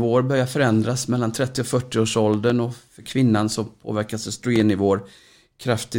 börjar förändras mellan 30 och 40 års åldern och för kvinnan så påverkas östrogennivåer kraftigt